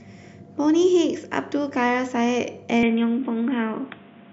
Bonny Hicks Abdul Kadir Syed and Yong Pung How